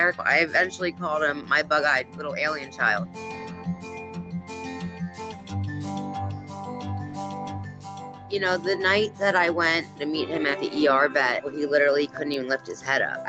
I eventually called him my bug-eyed little alien child. You know, the night that I went to meet him at the ER bed, he literally couldn't even lift his head up.